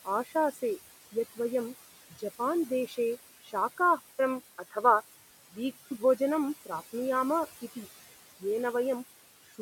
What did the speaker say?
आशासे यत् वयं जपान्देशे शाकाहारं अथवा वीगन्भोजनं प्राप्नुयाम इति, येन वयं